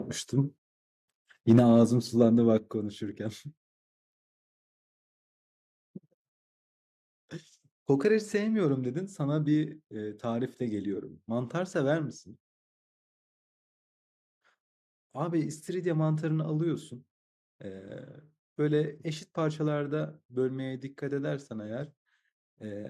yapmıştım. Yine ağzım sulandı bak konuşurken. Kokoreç sevmiyorum dedin. Sana bir e, tarifle geliyorum. Mantar sever misin? Abi istiridye mantarını alıyorsun. Ee, böyle eşit parçalarda bölmeye dikkat edersen eğer e,